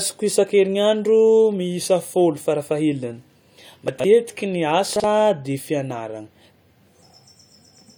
azoko isan-kerignandro miisa fôlo farafahahelany, matetiky ny asa de fianaragna.